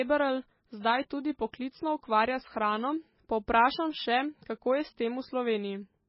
Eberl zdaj tudi poklicno ukvarja s hrano, povprašam še, kako je s tem v Sloveniji.